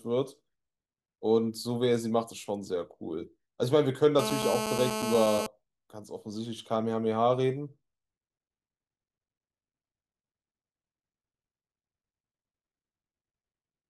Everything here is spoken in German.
wird. Und so wie er sie macht, ist schon sehr cool. Also ich meine, wir können natürlich auch direkt über ganz offensichtlich Kamehameha reden.